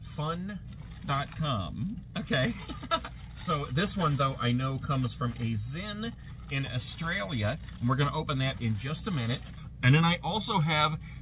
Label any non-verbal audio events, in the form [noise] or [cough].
fun.com. Okay. [laughs] so this one, though, I know comes from a Zin in Australia. And we're going to open that in just a minute. And then I also have